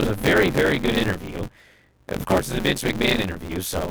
was a very, very good interview. Of course, it's a Vince McMahon interview, so